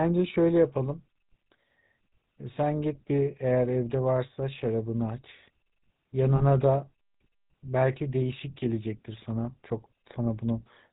bence şöyle yapalım. E, Sen git bir eğer evde varsa şarabını aç. Yanına da belki değişik gelecektir sana. Çok sana bunu